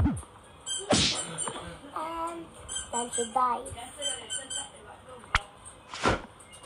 time. And then she dies.